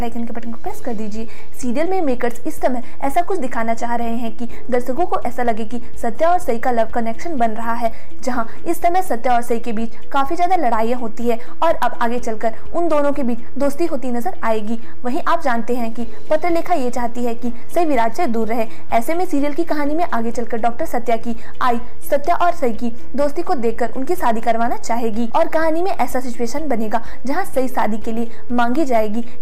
bell icon के button को press कर दीजिए सीरियल में मेकर्स इस समय ऐसा कुछ दिखाना चाह रहे हैं कि दर्शकों को ऐसा लगे कि सत्या और सही का लव कनेक्शन बन रहा है जहाँ इस समय सत्या और सही के बीच काफी ज्यादा लड़ाइयाँ होती है और अब आगे चलकर उन दोनों के बीच दोस्ती होती नजर आएगी वहीं आप जानते हैं कि पत्रलेखा ये चाहती है कि सही विराज से दूर रहे ऐसे में सीरियल की कहानी में आगे चलकर डॉक्टर सत्या की आई सत्या और सई की दोस्ती को कर उनकी शादी करवाना चाहेगी और कहानी में ऐसा सिचुएशन बनेगा जहाँ सही शादी के लिए मांगी जाएगी